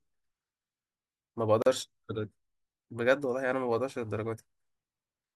ما بقدرش للدرجة دي. بجد والله أنا ما بقدرش للدرجة دي